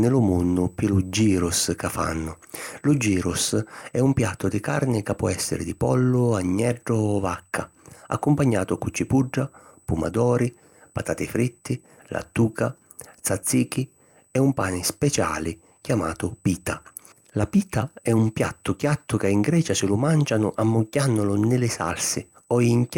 nni lu munnu pi lu gyros ca fannu. Lu gyros è un piattu di carni ca po èssiri di pollu, agneddu o vacca, accumpagnatu cu cipudda, pumadori, patati fritti, lattuca, tzatziki e un pani speciali chiamatu pita. La pita è un pani chiattu ca in Grecia si lu màncianu ammugghiànnulu nni li salsi o